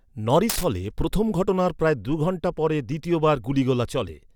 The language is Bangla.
নরিস হলে প্রথম ঘটনার প্রায় দু’ঘণ্টা পরে দ্বিতীয় বার গুলিগোলা চলে।